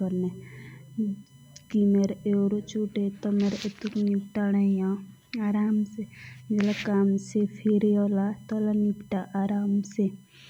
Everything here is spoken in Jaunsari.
कोरनी जो मेरो यो रो चुटी या मेरे यो निमतानो ही होन।